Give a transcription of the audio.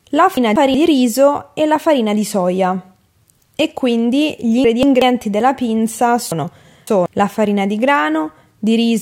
la farina di riso e la farina di soia. E quindi gli ingredienti della pinza sono la farina di grano, di riso,